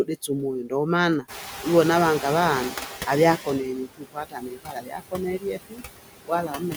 ukukdisa umoyo ndomana, ivona avange avanu avia akonile tu po atamile pala lyakunelie tu wala hamna